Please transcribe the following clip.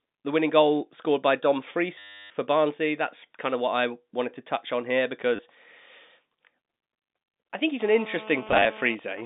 the winning goal scored by Dom Frieser for Barnsley. That's kind of what I wanted to touch on here because I think he's an interesting player, Frieser. He's